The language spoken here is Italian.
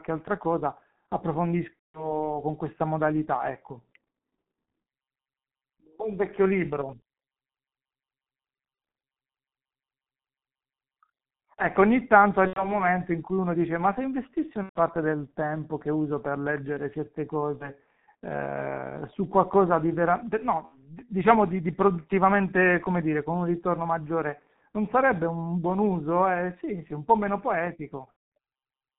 altra cosa, approfondisco con questa modalità, ecco. Un vecchio libro. Ecco, ogni tanto arriva momento in cui uno dice, ma se investissi una parte del tempo che uso per leggere certe cose eh, su qualcosa di veramente, no, d- diciamo di, di produttivamente, come dire, con un ritorno maggiore, non sarebbe un buon uso? Eh, sì, sì, un po' meno poetico.